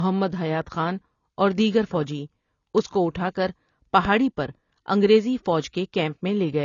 محمد حیات خان اور دیگر فوجی اس کو أٹھا کر پہاڑی پر انگریزی فوج کے کیمپ میں لے گۓ